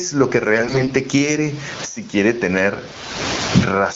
es lo que realmente quiere? Si quiere tener